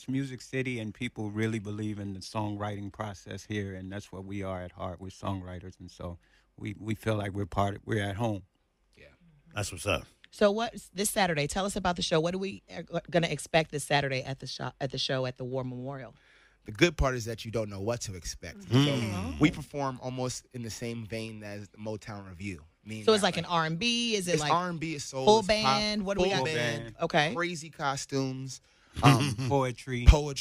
Music City, and people really believe in the songwriting process here, and that's what we are at heart. We're songwriters, and so we, we feel like we're part. Of, we're at home. That's what's up. So what's this Saturday? Tell us about the show. What are we going to expect this Saturday at the show at the show at the War Memorial? The good part is that you don't know what to expect. Mm. So mm-hmm. we perform almost in the same vein as the Motown Revue. So it's like an R and B. Is it it's like R and B? Is soul. Full band. Pop, what do we got? Band. Okay. Crazy costumes um, poetry.